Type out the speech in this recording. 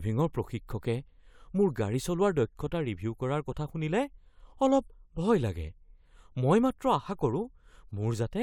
ড্ৰাইভিঙৰ প্ৰশিক্ষকে মোৰ গাড়ী চলোৱাৰ দক্ষতা ৰিভিউ কৰাৰ কথা শুনিলে অলপ ভয় লাগে। মই মাত্ৰ আশা কৰোঁ মোৰ যাতে